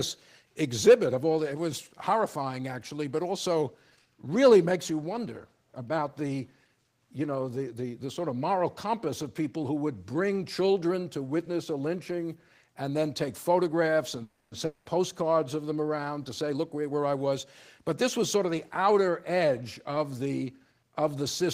this exhibit of all, the, it was horrifying actually, but also really makes you wonder about the you know, the, the, the sort of moral compass of people who would bring children to witness a lynching and then take photographs and send postcards of them around to say, look where, where I was. But this was sort of the outer edge of the, of the system,